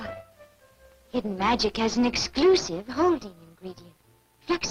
But hidden magic has an exclusive holding ingredient, flaxenol.